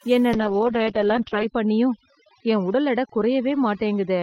என்னென்னவோ டயட்டெல்லாம் ட்ரை பண்ணியும் என் உடல் எட குறையவே மாட்டேங்குதே...